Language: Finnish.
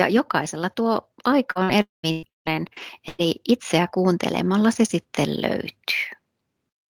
Ja jokaisella tuo aika on eri mittainen, eli itseä kuuntelemalla se sitten löytyy.